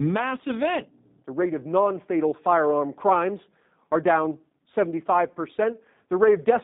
mass event. The rate of non fatal firearm crimes are down 75%. The rate of deaths